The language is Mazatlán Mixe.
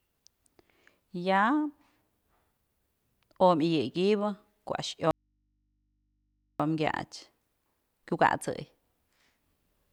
Ya'a omy ëyëkyby ko'o a'ax yom yom kyach kyukasëy.